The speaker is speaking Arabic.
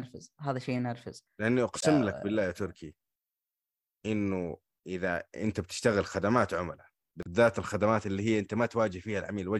ينرفز هذا شيء ينرفز لاني اقسم آه لك بالله يا تركي انه اذا انت بتشتغل خدمات عملاء بالذات الخدمات اللي هي انت ما تواجه فيها العميل